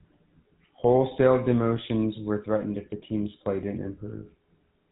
Wholesale demotions were threatened if the team's play didn't improve.